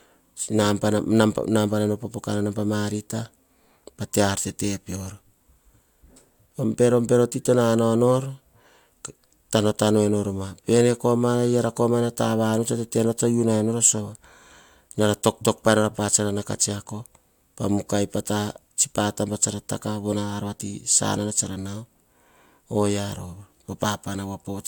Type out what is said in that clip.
Nabana nor popoka nor a naba marita. Pate ar tete pior, bero ti to nanao nor ka tanotano enor ma, peara komana ta vanu. Tse kes nare nor sava, nara toktok painora pa tsara nau ka tsiako, pa mukai pa to tsi pa taba. Tsara von ka nao. Oyia rova o